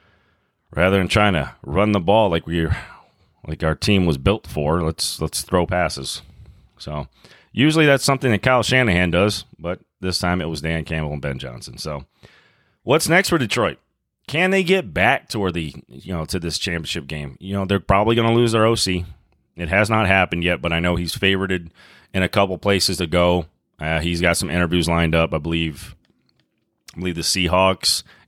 rather than trying to run the ball like we like our team was built for, let's let's throw passes. So usually that's something that Kyle Shanahan does, but this time it was Dan Campbell and Ben Johnson. So what's next for Detroit? Can they get back to where the you know to this championship game? You know they're probably going to lose their OC. It has not happened yet, but I know he's favorited in a couple places to go. Uh, he's got some interviews lined up. I believe, I believe the Seahawks